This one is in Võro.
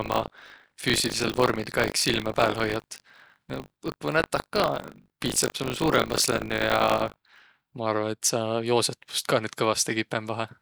uma füüsilisel vormil ka iks silmä pääl hoiat! Õkva nätäq ka, biitseps om suurõmbas lännüq ja maq arva, et saq joosõt must ka nüüd kõvastõ kipõmbahe.